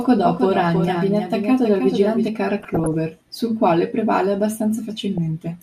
Poco dopo Ragna viene attaccato dal vigilante Carl Clover, sul quale prevale abbastanza facilmente.